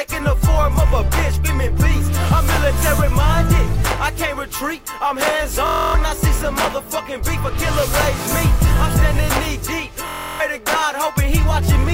Taking the form of a bitch, screaming peace. I'm military mind. I can't retreat. I'm hands on when I see some motherfucking beef. A killer blaze me. I'm standing knee deep. pray to God, hoping he watching me